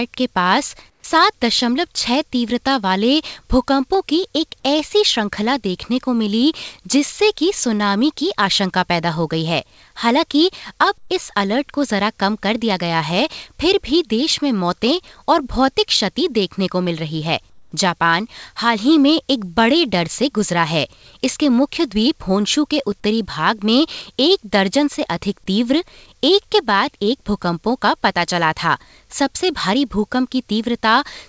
तट के पास सात दशमलव छह तीव्रता वाले भूकंपों की एक ऐसी श्रृंखला देखने को मिली जिससे कि सुनामी की आशंका पैदा हो गई है हालांकि अब इस अलर्ट को जरा कम कर दिया गया है फिर भी देश में मौतें और भौतिक क्षति देखने को मिल रही है जापान हाल ही में एक बड़े डर से गुजरा है इसके मुख्य द्वीप होन्शु के उत्तरी भाग में एक दर्जन से अधिक तीव्र एक के बाद एक भूकंपों का पता चला था सबसे भारी भूकंप की तीव्रता